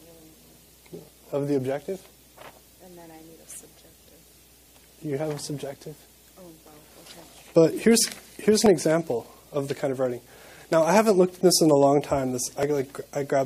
uh, of the objective? And then I need a subjective. You have a subjective? Oh, wow, okay. But here's, here's an example of the kind of writing. Now, I haven't looked at this in a long time. This I, like, I grabbed